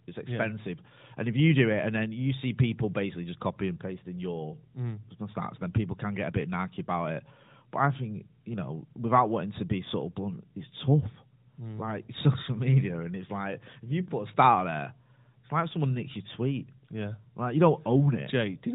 it's expensive. Yeah. And if you do it and then you see people basically just copy and pasting your mm. stats, then people can get a bit narky about it. But I think, you know, without wanting to be sort of blunt, it's tough. Mm. Like social media, and it's like if you put a star there, it's like someone nicks your tweet. Yeah. Like you don't own it. Jay, do you